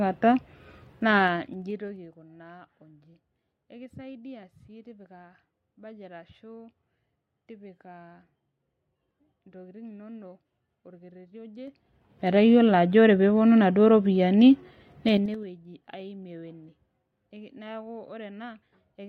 kata, naa iji aitoki aikunaa oji. ekisaidia sii tipika budget ashu tipika ntokitin inonok olkereti oje. metaa iyiolo ajo ore pee epuonu inaduoo ropiyiani naa ene wueji aimie wene. neeku ore ena